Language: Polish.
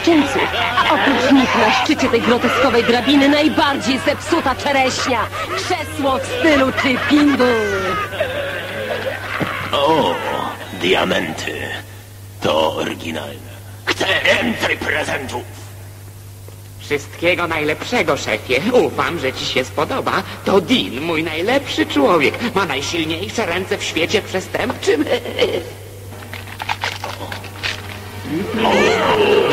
złoczyńców. A oprócz nich na szczycie tej groteskowej drabiny najbardziej zepsuta czereśnia. Krzesło w stylu trippindu. O, diamenty. To oryginalne. Chcę więcej prezentów. Wszystkiego najlepszego, szefie. Ufam, że ci się spodoba. To Dean, mój najlepszy człowiek. Ma najsilniejsze ręce w świecie przestępczym.